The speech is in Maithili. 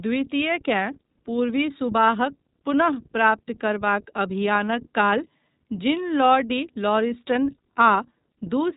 द्वितीय, केँ पूर्वी सुबाहक पुनः प्राप्त करबाक अभियानक काल जीन लॉ डी लॉरिस्टन आ दू